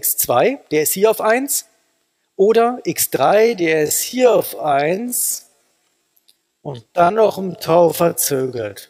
x2, der ist hier auf 1, oder x3, der ist hier auf 1 und dann noch um Tau verzögert.